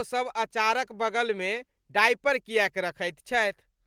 ओसभ अचारक बगलमे डायपर किएक रखैत छथि?